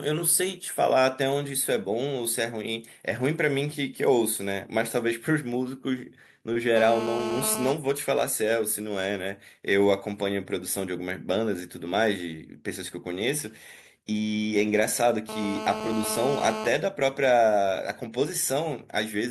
eu não sei te falar até onde isso é bom ou se é ruim. É ruim pra mim que, que eu ouço, né? Mas talvez pros músicos, no geral, não, não, s- não vou te falar se é ou se não é, né? Eu acompanho a produção de algumas bandas e tudo mais, de pessoas que eu conheço. E é engraçado que a produção, até da própria, a composição, às vezes